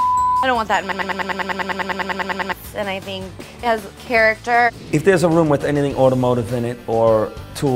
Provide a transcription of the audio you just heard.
I don't want that in my and I think it has character. If there's a room with anything automotive in it or